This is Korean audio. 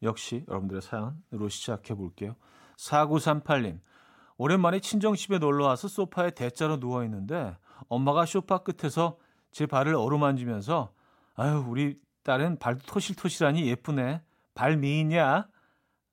역시 여러분들의 사연으로 시작해 볼게요. 4938님 오랜만에 친정집에 놀러와서 소파에 대자로 누워있는데 엄마가 소파 끝에서 제 발을 어루만지면서 아유 우리 딸은 발도 토실토실하니 예쁘네 발 미이냐